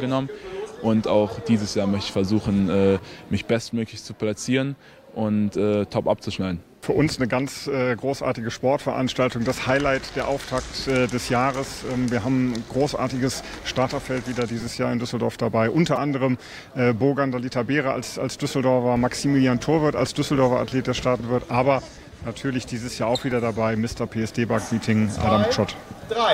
Und auch dieses Jahr möchte ich versuchen, mich bestmöglich zu platzieren und top abzuschneiden für uns eine ganz äh, großartige Sportveranstaltung, das Highlight, der Auftakt äh, des Jahres. Ähm, wir haben ein großartiges Starterfeld wieder dieses Jahr in Düsseldorf dabei. Unter anderem äh, Bogan Dalita Beere als, als Düsseldorfer, Maximilian Torwirt als Düsseldorfer Athlet, der starten wird. Aber natürlich dieses Jahr auch wieder dabei Mr. PSD Bug Meeting Adam Schott. Drei.